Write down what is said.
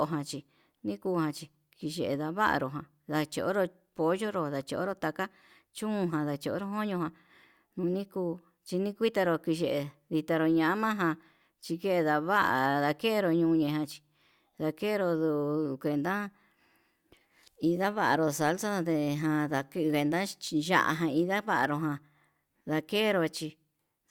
jaxhi, nikuanchi nikendaru njua'an ndachionro pollo nró ndachionró taka, chún ndachionro koño ján nuni kuu chinrikutanro nuyee ndinranro ñama ján, chikendava ndakenro ñuñachí ndakenruu nduu kuenta indavaru salsa nde'e ndeján nakinguina chí ya'a ján inda'a vanruján ndakenro chí